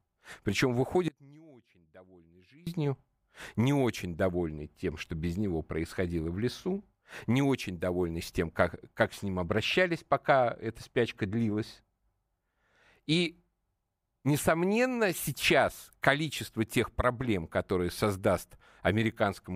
Причем выходит не очень довольный жизнью, не очень довольный тем, что без него происходило в лесу, не очень довольный с тем, как, как с ним обращались, пока эта спячка длилась. И Несомненно, сейчас количество тех проблем, которые создаст американскому